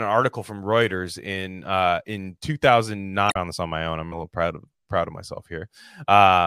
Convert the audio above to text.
an article from Reuters in uh, in 2009, found this on my own. I'm a little proud of proud of myself here. Um,